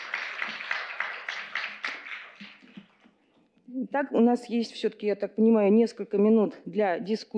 Так, у нас есть все-таки, я так понимаю, несколько минут для